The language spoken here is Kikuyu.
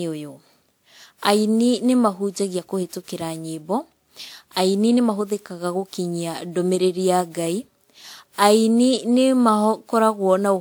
ũyũ. Aini nĩ mahunjagia kũhĩtũkĩra nyĩmbo, aini nĩ mahũthĩkaga gũkinyia ndũmĩrĩri ya Ngai. Aini nĩ makoragwo na